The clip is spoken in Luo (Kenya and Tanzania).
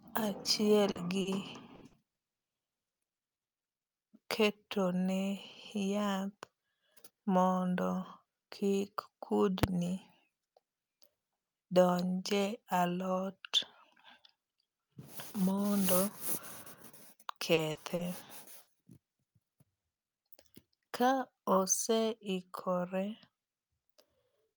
achiel gi ketone yath mondo kik kudgi donje alot mondo kethe. Ka ose ikore